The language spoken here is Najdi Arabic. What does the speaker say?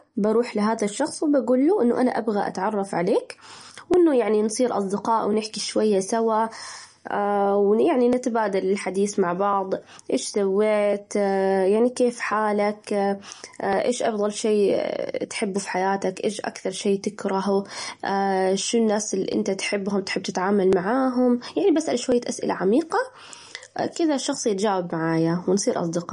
بروح لهذا الشخص وبجول له إنه أنا أبغى أتعرّف عليك، و إنه يعني نصير أصدقاء ونحكي شوية سوا، و يعني نتبادل الحديث مع بعض إيش سويت؟ يعني كيف حالك؟ إيش أفضل شيء تحبه في حياتك؟ إيش أكثر شيء تكرهه؟ شو الناس اللي إنت تحبهم وتحب تتعامل معاهم؟ يعني بسأل شوية أسئلة عميقة، كذا الشخص يتجاوب معايا ونصير